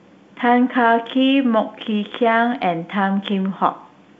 Tan Kah Kee MoK Ying Jang and Tan Kheam Hock